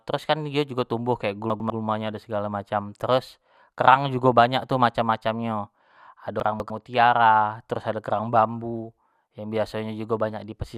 terus dio kan jugo tumbuh kek gulma-gulma nyo ado kek segalo macam, terus kerang jugo banyak jugo tu macam-macam nyo, ado kerang mutiara, terus ado kerang bambu yang biaso nyo jugo banyak di